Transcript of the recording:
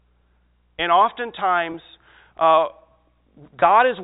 And oftentimes, uh, God is